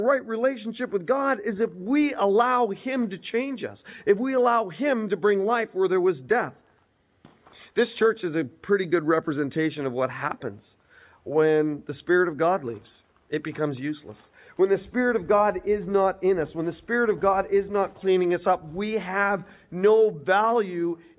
right relationship with God is if we allow Him to change us, if we allow Him to bring life where there was death. This church is a pretty good representation of what happens when the Spirit of God leaves. It becomes useless. When the Spirit of God is not in us, when the Spirit of God is not cleaning us up, we have no value